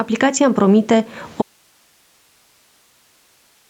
Aplicația îmi promite